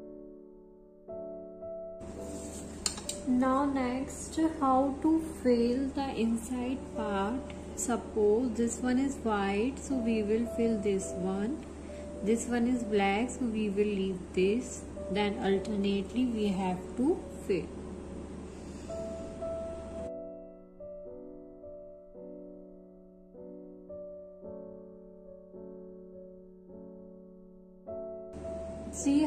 now next how to fill the inside part suppose this one is white so we will fill this one this one is black so we will leave this then alternately we have to fill See